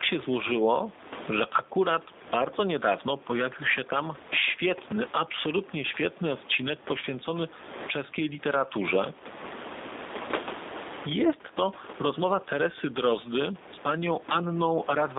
się złożyło, że akurat bardzo niedawno pojawił się tam świetny, absolutnie świetny odcinek poświęcony czeskiej literaturze. Jest to rozmowa Teresy Drozdy z panią Anną